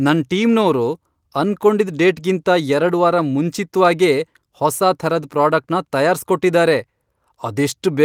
ನನ್ ಟೀಮ್ನೋರು ಅನ್ಕೊಂಡಿದ್ ಡೇಟ್ಗಿಂತ ಎರಡ್ ವಾರ ಮುಂಚಿತ್ವಾಗೇ ಹೊಸಾ ಥರದ್ ಪ್ರಾಡಕ್ಟ್ನ ತಯಾರ್ಸ್ಕೊಟ್ಟಿದಾರೆ! ಅದೆಷ್ಟ್